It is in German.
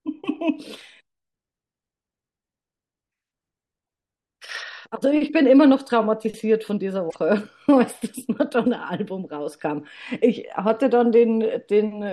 Also ich bin immer noch traumatisiert von dieser Woche, als das Madonna-Album rauskam. Ich hatte dann den, den